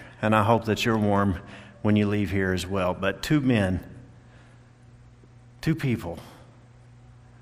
and I hope that you're warm when you leave here as well. But two men, two people,